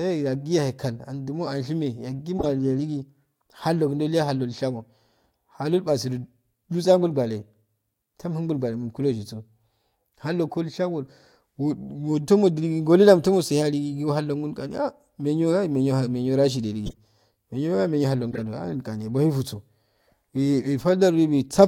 yakki ya he kal anjumo ansuime yakui ma yaligi hallogunjo llya shago hanolbase jo juse angol kwahe tamum kal bale imkisosiso hallo go shagoju otto mu juligi kole ja moto mose alihegi go hauomodo gamitgi menyo ha menyo hauun gan jo enbo aifuso efaldane we